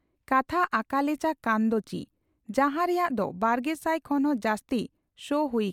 ᱠᱟᱛᱷᱟ ᱟᱠᱟᱞᱮᱪᱟ ᱠᱟᱱᱫᱚᱪᱤ, ᱡᱟᱦᱟ ᱨᱮᱭᱟᱜ ᱫᱚ ᱵᱟᱨᱜᱮᱥᱟᱭ ᱠᱷᱚᱱ ᱦᱚᱸ ᱡᱟᱹᱥᱛᱤ ᱥᱳ